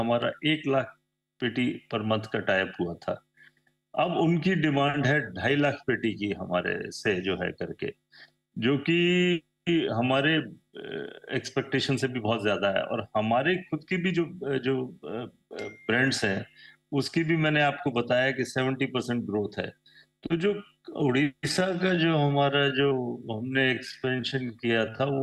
हमारा एक लाख पेटी पर मंथ का टाइप हुआ था अब उनकी डिमांड है ढाई लाख पेटी की हमारे से जो है करके जो कि हमारे एक्सपेक्टेशन से भी बहुत ज्यादा है और हमारे खुद की भी जो जो ब्रांड्स हैं उसकी भी मैंने आपको बताया कि सेवेंटी परसेंट ग्रोथ है तो जो उड़ीसा का जो हमारा जो हमने एक्सपेंशन किया था